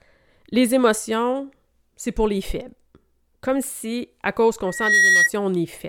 les émotions, c'est pour les faibles. Comme si, à cause qu'on sent des émotions, on est faible.